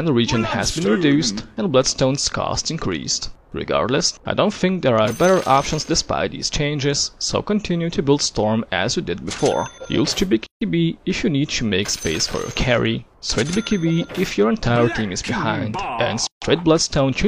regen has been reduced and Bloodstone's cost increased. Regardless, I don't think there are better options despite these changes, so continue to build Storm as you did before. Use Chibiki if you need to make space for your carry, Straight BKB if your entire team is behind, and straight Bloodstone to